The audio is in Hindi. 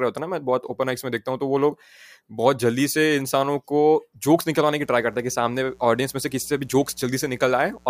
रहे होते हैं ना मैं बहुत ओपन एक्स में देखता हूँ तो वो लोग बहुत जल्दी से इंसानों को जोक्स निकलवाने की ट्राई करते हैं कि सामने ऑडियंस में से किसी से भी जोक्स जल्दी से निकल आए